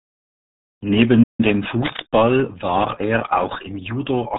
Neben dem Fußball war er auch im Judo